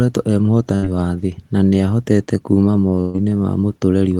Akoretwo e muhotani wa thĩĩ na nĩa nĩahotete kuuma moruinĩ ma mũtũrerĩ